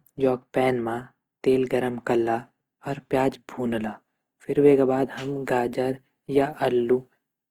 योक pan म तेल गरम कल्ला और प्याज़ भून ला फिर वेगा बाद हम गाजर या आलू